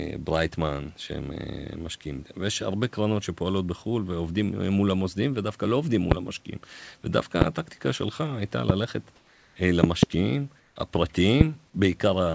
ברייטמן שהם משקיעים, ויש הרבה קרנות שפועלות בחו"ל ועובדים מול המוסדים ודווקא לא עובדים מול המשקיעים. ודווקא הטקטיקה שלך הייתה ללכת למשקיעים הפרטיים, בעיקר